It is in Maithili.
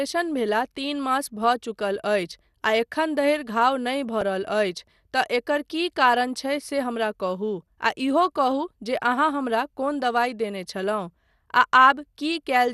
ऑपरेशन भेला तीन मास भऽ चुकल अछि आ एखन धरि घाव नहि भरल अछि तँ एकर की कारण छै से हमरा कहू आ इहो कहू जे अहाँ हमरा कोन दवाइ देने छलहुँ आ आब की कयल